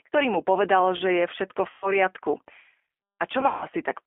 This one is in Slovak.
ktorý mu povedal, že je všetko v poriadku. A čo mal asi tak